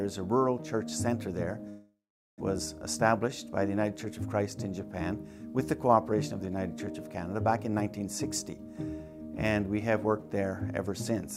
there's a rural church center there was established by the United Church of Christ in Japan with the cooperation of the United Church of Canada back in 1960 and we have worked there ever since.